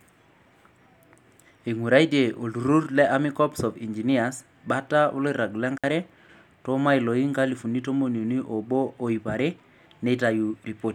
Einguraitie olturrur le Army Corps of Engineers bata oloirag lenkare toomailoi nkalifuni tomoniuni oobo oo iip rae neitayu ripoti.